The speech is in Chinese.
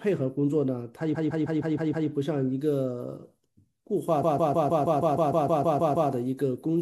配合工作呢，他也不像一个固化的一个工